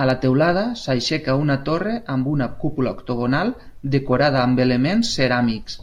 A la teulada s'aixeca una torre amb una cúpula octogonal decorada amb elements ceràmics.